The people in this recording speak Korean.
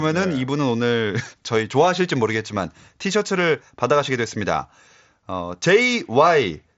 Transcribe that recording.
그러면은 네. 이분은 오늘 저희 좋아하실지 모르겠지만 티셔츠를 받아가시게 됐습니다. 어, JY